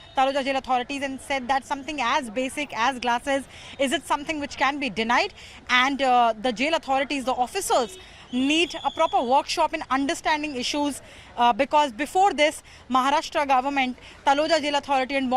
Taloja jail authorities and said that something as basic as glasses, is it something which can be denied? And uh, the jail authorities, the officers, need a proper workshop in understanding issues uh, uh, because before this, Maharashtra government, Taloja Jail Authority and